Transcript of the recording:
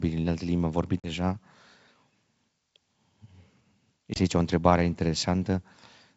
vorbirii în alte limbi, a vorbit deja. Este aici o întrebare interesantă.